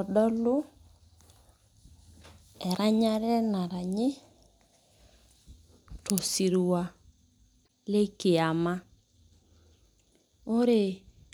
keitodolu eranyare naranyi tosirua le kiyama. Ore